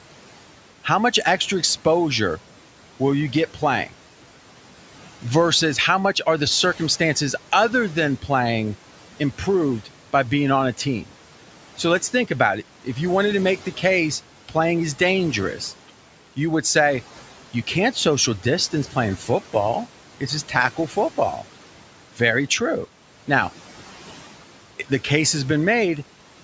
How much extra exposure will you get playing? versus how much are the circumstances other than playing improved by being on a team. So let's think about it. If you wanted to make the case playing is dangerous, you would say you can't social distance playing football. This is tackle football. Very true. Now, the case has been made